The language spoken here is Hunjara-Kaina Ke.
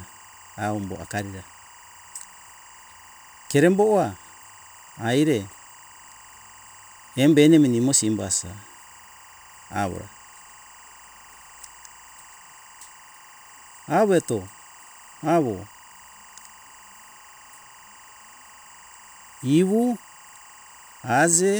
awo umbo akarira keremboa aire embe enemini mo simbasa awora eto awo ivu aze